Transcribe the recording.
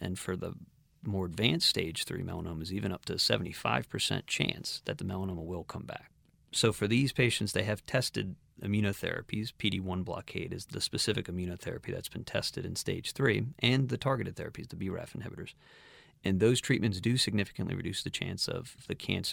and for the more advanced stage 3 melanomas, even up to 75% chance that the melanoma will come back. So for these patients, they have tested immunotherapies. PD-1 blockade is the specific immunotherapy that's been tested in stage 3, and the targeted therapies, the BRAF inhibitors. And those treatments do significantly reduce the chance of the cancer